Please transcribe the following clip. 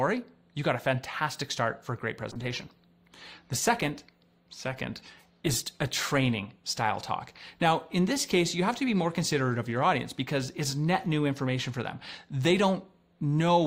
story, you got a fantastic start for a great presentation. The second, second is a training style talk. Now, in this case, you have to be more considerate of your audience because it's net new information for them. They don't know